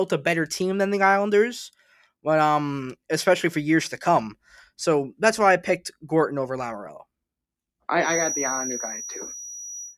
a better team than the Islanders, but um especially for years to come. So that's why I picked Gorton over Lamoriello. I, I got the Islander guy too.